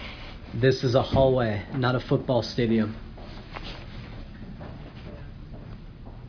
This is a hallway, not a football stadium!